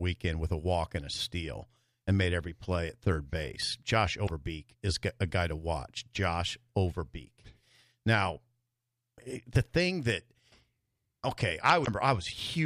weekend with a walk and a steal and made every play at third base. Josh Overbeek is a guy to watch. Josh Overbeek. Now, eh, the thing that okay, I was remember I was a huge